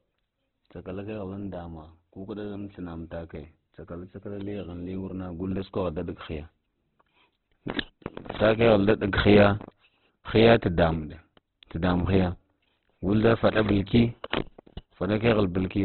caka kehe dori dangha kukuɗa thlana umtake, cakalo cakalo le ghŋada le worna da lit həya sa keghil da ɗug həya, həya to dama, tu dama hya go faɗə ɓalkə, faɗa keghəl ɓulke